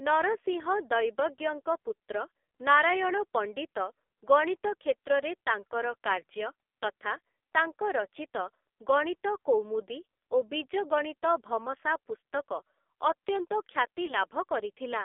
ନରସିଂହ ଦୈବଜ୍ଞଙ୍କ ପୁତ୍ର ନାରାୟଣ ପଣ୍ଡିତ ଗଣିତ କ୍ଷେତ୍ରରେ ତାଙ୍କର କାର୍ଯ୍ୟ ତଥା ତାଙ୍କ ରଚିତ ଗଣିତ କୌମୁଦୀ ଓ ବୀଜଗଣିତଭମସା ପୁସ୍ତକ ଅତ୍ୟନ୍ତ ଖ୍ୟାତି ଲାଭ କରିଥିଲା ।